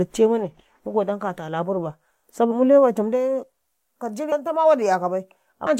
ngiza mune, mu ɗiban sara a ba ngizamune. mu ɗiban sara tala burba domacin dumu dai lewaitumu cata wadi 'yakabai.